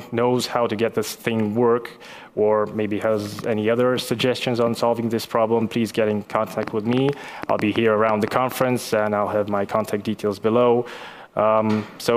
knows how to get this thing work or maybe has any other suggestions on solving this problem, please get in contact with me. I'll be here around the conference and I'll have my contact details below. Um, so